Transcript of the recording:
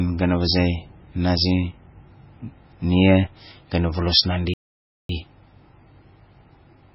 gana vaze nazi nia ga na valos nandi